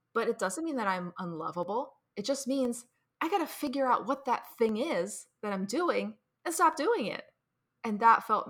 But it doesn't mean that I'm unlovable. It just means I got to figure out what that thing is that I'm doing and stop doing it. And that felt